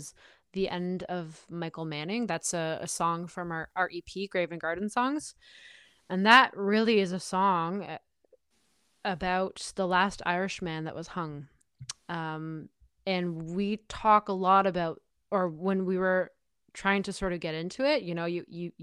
is the end of Michael Manning. That's a, a song from our, our EP, Grave and Garden Songs. And that really is a song uh, about the last Irishman that was hung. Um, and we talk a lot about, or when we were trying to sort of get into it, you know, you you